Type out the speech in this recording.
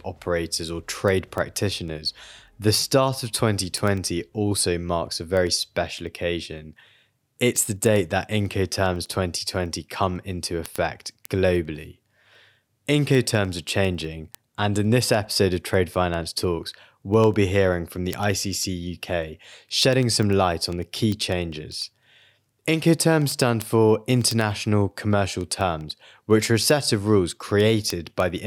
operators or trade practitioners, the start of 2020 also marks a very special occasion. It's the date that Incoterms 2020 come into effect globally. Incoterms are changing, and in this episode of Trade Finance Talks, we'll be hearing from the ICC UK, shedding some light on the key changes. Incoterms stand for International Commercial Terms, which are a set of rules created by the